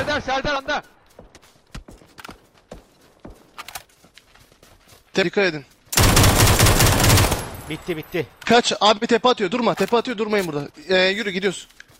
Serdar Serdar arkanda. Tepede dikkat edin. Bitti bitti. Kaç abi tepe atıyor durma tepe atıyor durmayın burada. Ee, yürü gidiyoruz.